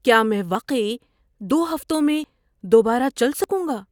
کیا میں واقعی دو ہفتوں میں دوبارہ چل سکوں گا؟